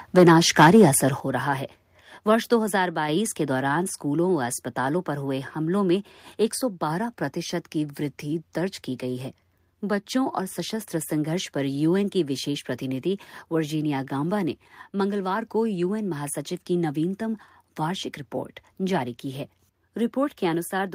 विनाशकारी असर हो रहा है वर्ष 2022 के दौरान स्कूलों व अस्पतालों पर हुए हमलों में 112 प्रतिशत की वृद्धि दर्ज की गई है बच्चों और सशस्त्र संघर्ष पर यूएन की विशेष प्रतिनिधि वर्जीनिया गांबा ने मंगलवार को यूएन महासचिव की नवीनतम वार्षिक रिपोर्ट जारी की है रिपोर्ट के अनुसार